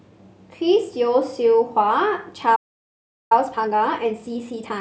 Chris Yeo Siew Hua Charles Paglar and C C Tan